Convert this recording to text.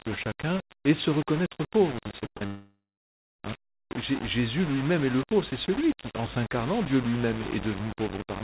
de chacun et se reconnaître pauvre de cette manière-là, Hein. Jésus lui-même est le pauvre, c'est celui qui, en s'incarnant, Dieu lui-même est devenu pauvre parmi